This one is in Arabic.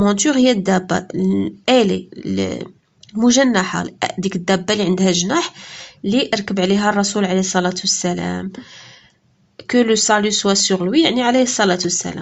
مونتور هي الدابه الي المجنحه ديك الدابه اللي عندها جناح اللي ركب عليها الرسول عليه الصلاه والسلام كو لو سالو سوا سور لوي يعني عليه الصلاه والسلام